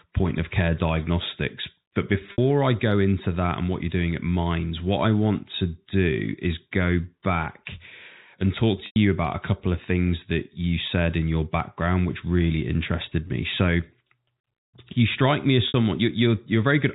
point of care diagnostics. But before I go into that and what you're doing at Mainz, what I want to do is go back and talk to you about a couple of things that you said in your background, which really interested me. So you strike me as someone you, are you're, you're a very good